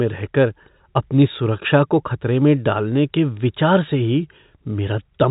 रहकर अपनी सुरक्षा को ख़तरे में डालने के विचार से ही मेरा दम